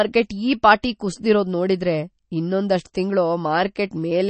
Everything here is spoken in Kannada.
ಮಾರ್ಕೆಟ್ ‌ಈ ಪಾಟಿ ಕುಸ್ದಿರೋದ್ ನೋಡಿದ್ರೆ, ಇನ್ನೊಂದಷ್ಟ್‌ ತಿಂಗ್ಳು ಮಾರ್ಕೆಟ್‌